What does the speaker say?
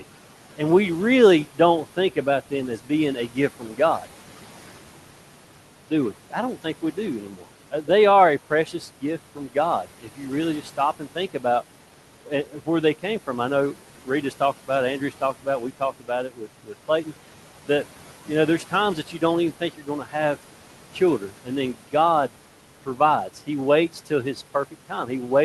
And we really don't think about them as being a gift from God, do we? I don't think we do anymore. Uh, they are a precious gift from God. If you really just stop and think about uh, where they came from, I know Rita's talked about it, Andrew's talked about it, we've talked about it with, with Clayton, that, you know, there's times that you don't even think you're going to have children, and then God provides. He waits till his perfect time. He waits